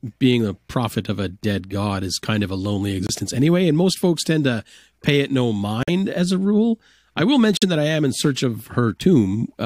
being a prophet of a dead god is kind of a lonely existence anyway, and most folks tend to pay it no mind as a rule. I will mention that I am in search of her tomb,